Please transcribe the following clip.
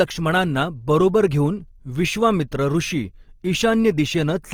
रामलक्ष्मणांना बरोबर घेऊन विश्वामित्र ऋषि ईशान्य दिशेनं